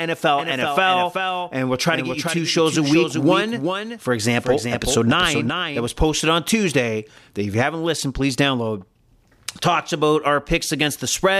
NFL, NFL. And we'll try to get you two shows a week. One, for example, episode nine that was posted on Tuesday, that if you haven't listened, please download, talks about our picks against the spread